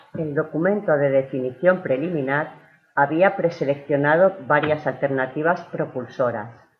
El documento de definición preliminar había preseleccionado varias alternativas propulsoras.